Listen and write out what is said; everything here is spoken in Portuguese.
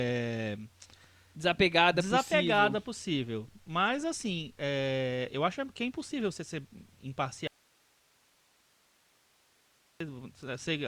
É, desapegada, desapegada possível. possível. Mas, assim, é, eu acho que é impossível você ser imparcial, você